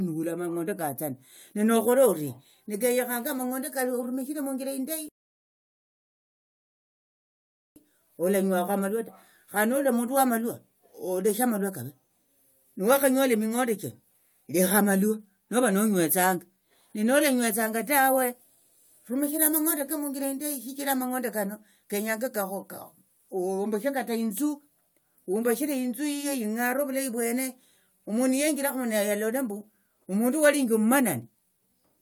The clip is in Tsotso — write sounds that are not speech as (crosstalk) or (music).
alakhunula amang'ondo katsana nenokhole orie nekenyekhanga amang'ondo kalia orumishire munjira indayi olanywakho amalwa ta khandi noli omundu wamalwa oleshe amalwa kave niwakhanyola eming'ondo chino lekha amalwa nova nonywetsanga nenolanywetsanga tawe rumishira amang'ondo koko munjira indayi shichira amang'ondo kano (hesitation) kenyanga wombashe kata inthu humbashire inthu yiyo ingare ovulayi vwene niyenjirakhumu nete alola mbu omundu walinji omumanani